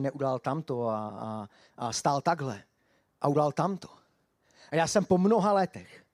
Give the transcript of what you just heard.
neudal tamto a, a, a stál takhle. A udal tamto. A já jsem po mnoha letech